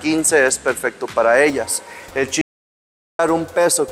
15 es perfecto para ellas. El chiste un peso que